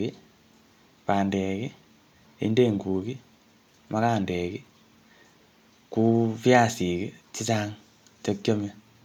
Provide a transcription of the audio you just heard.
bandek, ndenguk, makandek, kou piasik chechang che kiame.